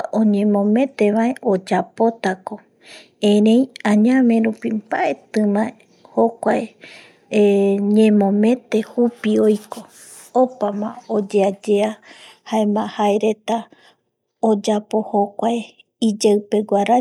oñemometevae oyapotako, erei añave rupi mbaetima jokuae ñemomete jupi oiko opama oyeayea, jaema jaereta oyapo jokuae iyeipeguarañombae